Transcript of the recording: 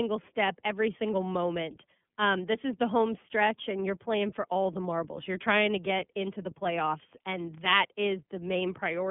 single step, every single moment um, this is the home stretch and you're playing for all the marbles. You're trying to get into the playoffs, and that is the main priority.